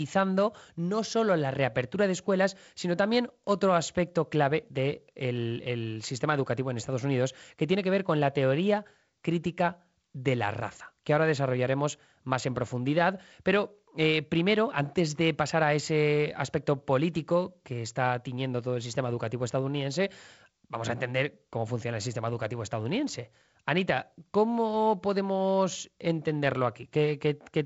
politizando no solo la reapertura de escuelas, sino también otro aspecto clave del sistema educativo en Estados Unidos, que tiene que ver con la teoría crítica de la raza, que ahora desarrollaremos más en profundidad, pero eh, primero, antes de pasar a ese aspecto político que está tiñendo todo el sistema educativo estadounidense, vamos a entender cómo funciona el sistema educativo estadounidense. Anita, ¿cómo podemos entenderlo aquí? ¿Qué,